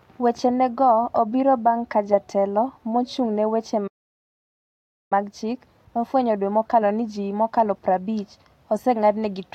weche ne go obiro bang’ ka jatelo mochung' ne weche mag chik nofwenyo dwe mokalo ni ji mokalo 50 oseng'ad negi